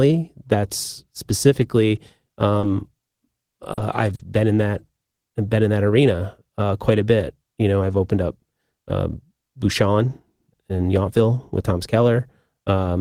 that's specifically, um, uh, I've been in that, been in that arena uh, quite a bit. You know, I've opened up um, Bouchon in Yountville with Thomas Keller. Um,